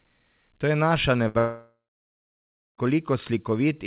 To je naša Nebraska, nekoliko slikovit